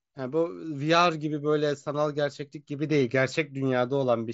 Ha, bu VR gibi böyle sanal gerçeklik gibi değil. Gerçek dünyada olan bir